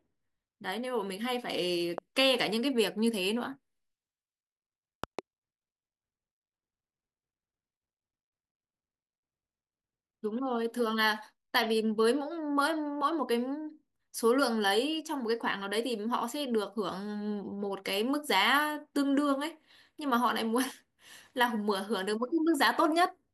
Đấy nên bọn mình hay phải kê cả những cái việc như thế nữa. Đúng rồi, thường là tại vì với mỗi mỗi mỗi một cái số lượng lấy trong một cái khoảng nào đấy thì họ sẽ được hưởng một cái mức giá tương đương ấy. Nhưng mà họ lại muốn là mở hưởng được một cái mức giá tốt nhất